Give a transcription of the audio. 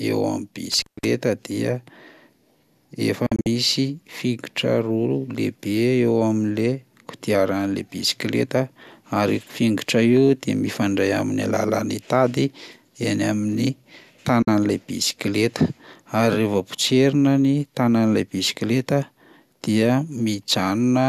eo amin'ny bisikleta dia efa misy fingotra roa lehibe eo amin'le kodiaran'le bisikleta ary io fingotra io de mifandray amin'ny alalan'ny tady eny amin'ny tanan'ilay bisikleta ary raha vao potserina ny tanan'ilay bisikleta dia mijanona